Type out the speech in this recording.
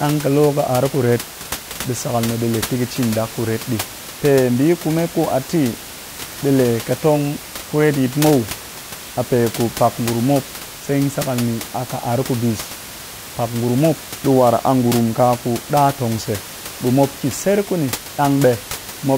ɗang ƙɨ lo ƙɨ ar ku ret ɓe sakal ni ɗi yet tɨ ƙɨ cin ɗak kuret ɗii. Pe mbii kume ku a tɨ ɗi le ƙɨ tong ko muw a pe ku pak ngurum mop seng sakal ni ƙɨ ar ku bis pak ngurum mop ɗi war a ngurum kaku ɗa tong se, ɓe mop ki ser ku ni dang be mop